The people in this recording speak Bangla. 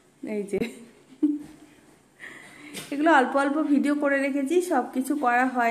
এই যে এগুলো অল্প অল্প ভিডিও করে রেখেছি সব কিছু করা